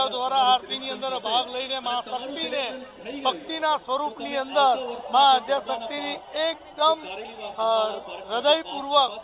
દ્વારા આરતીની અંદર ભાગ લઈને મા શક્તિને ભક્તિના સ્વરૂપની અંદર મા આદ્યશક્તિની એકદમ હૃદયપૂર્વક